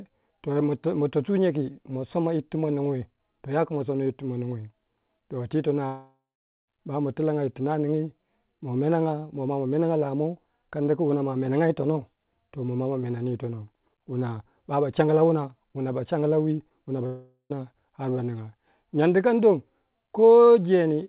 to ma tos nyeki? masoma yirti ma nungoi to yaku ma somou yirti ma nungoi to twi tono bama tilanga ba ma ningi, ma menega moma ma menega lamou kadda ku wuna ma menega yi tonou to moma ma meneni yi tono baba cangla wuna ba cangla wi, wuna ba wuna harr ba ninga, nyandikingi ko jendi